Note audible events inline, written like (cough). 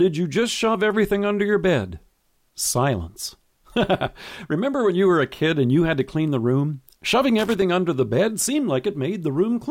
did you just shove everything under your bed? Silence. (laughs) Remember when you were a kid and you had to clean the room? Shoving everything under the bed seemed like it made the room